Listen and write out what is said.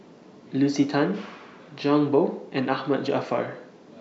Lucy Tan Zhang Bohe and Ahmad Jaafar